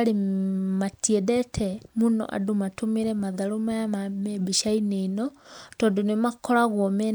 matiendete andũ matũmĩre matharũ maya me mbica-inĩ ĩno tondũ nĩmakoragwo mena